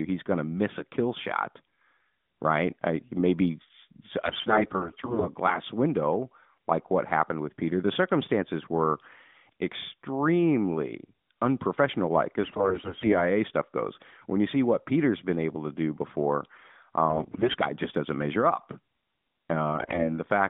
he's going to miss a kill shot right? I, maybe a sniper through a glass window, like what happened with Peter. The circumstances were extremely unprofessional like as far as the CIA stuff goes. When you see what Peter's been able to do before, uh, this guy just doesn't measure up. Uh, and the fact